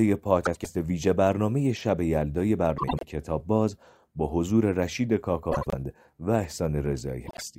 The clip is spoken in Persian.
پادکست ویژه برنامه شب یلدای برنامه کتاب باز با حضور رشید کاکاوند و احسان رضایی هستید